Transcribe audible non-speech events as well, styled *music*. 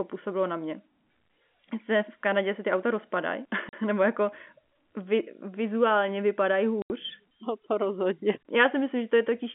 působilo na mě. Se v Kanadě se ty auta rozpadají, *laughs* nebo jako vi, vizuálně vypadají hůř. No to rozhodně. Já si myslím, že to je totiž